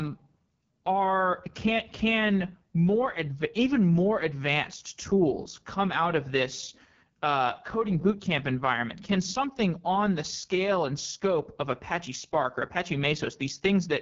are can can more adv- even more advanced tools come out of this uh, coding bootcamp environment? Can something on the scale and scope of Apache Spark or Apache Mesos, these things that